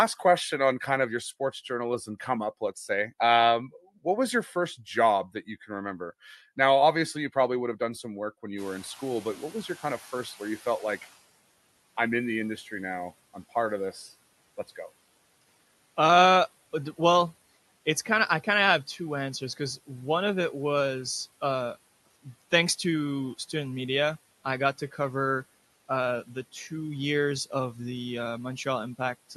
question on kind of your sports journalism come up let's say um, what was your first job that you can remember now obviously you probably would have done some work when you were in school but what was your kind of first where you felt like i'm in the industry now i'm part of this let's go uh well it's kind of i kind of have two answers because one of it was uh thanks to student media i got to cover uh, the two years of the uh, Montreal Impact